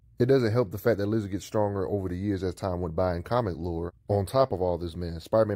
It doesn't help the fact that Lizard gets stronger over the years as time went by in comic lore. On top of all this, man, Spider-Man